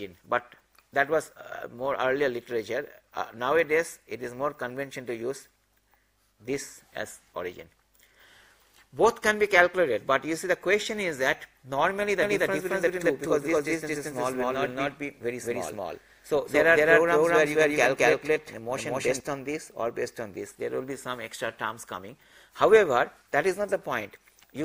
but that was uh, more earlier literature uh, nowadays it is more convention to use this as origin both can be calculated but you see the question is that normally the difference between the two because this distance is small will not be very small. So, there are programs where you can calculate motion based on this or based on this there will be some extra terms coming. However, that is not the point you